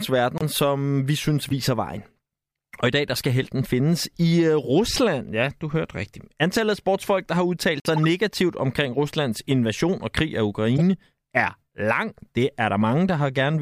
verden, som vi synes viser vejen. Og i dag der skal helten findes i øh, Rusland. Ja, du hørte rigtigt. Antallet af sportsfolk, der har udtalt sig negativt omkring Ruslands invasion og krig af Ukraine, er lang. Det er der mange, der har gerne